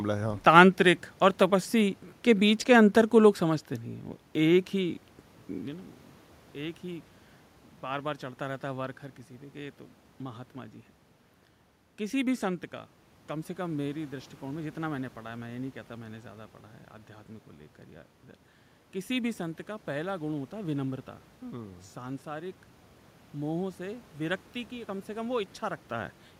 मामला है हाँ। तांत्रिक और तपस्वी के बीच के अंतर को लोग समझते नहीं है वो एक ही यू नो एक ही बार बार चढ़ता रहता है वर्क हर किसी पे कि ये तो महात्मा जी हैं किसी भी संत का कम से कम मेरी दृष्टिकोण में जितना मैंने पढ़ा है मैं ये नहीं कहता मैंने ज़्यादा पढ़ा है अध्यात्म को लेकर या इधर किसी भी संत का पहला गुण होता है विनम्रता हम्म। सांसारिक मोह से विरक्ति की कम से कम वो इच्छा रखता है